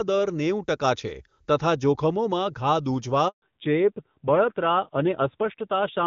દર નેવું ટકા છે તથા જોખમોમાં ઘા દુઝવા, ચેપ, બળતરા અને અસ્પષ્ટતા